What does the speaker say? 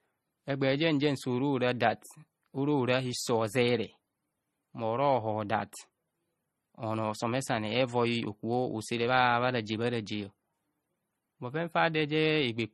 sgba jensen soro ra dat oro ra hiso ozere mmoro hor dat osomesane euoi okubho osere bharaje bharaje bhoven ta do eje bha